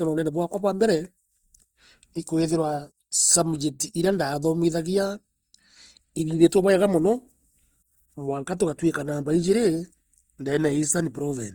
unene baakwa bwa mbere, ikwithirwa subject iria ndaathomithagia ithithitue bwega mono, mwaka tugatwika namba iijiri, ndeene o eastern province.